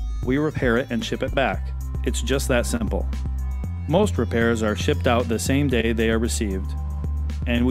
we repair it and ship it back. It's just that simple. Most repairs are shipped out the same day they are received. And